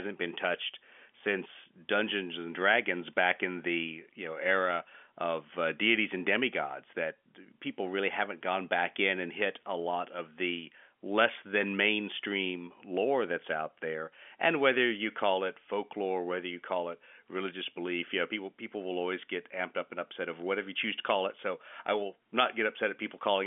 hasn't been touched since Dungeons and Dragons back in the you know era of uh, deities and demigods that people really haven't gone back in and hit a lot of the less than mainstream lore that's out there and whether you call it folklore whether you call it religious belief you know people people will always get amped up and upset over whatever you choose to call it so i will not get upset at people calling